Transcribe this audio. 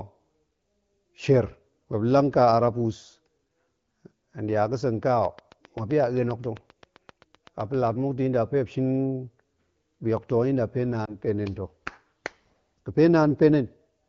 sher, muop lang ƙa arar wus, hen d'ia ga̱seng ƙa wo, muop ni a a̱en hok to, apa̱ lat muk ta̱ a yinda ga̱ fe muop shin bi hok ta̱, yinda ga̱fe naan pen hen ta̱ ga̱ fe naan pen hen-ga̱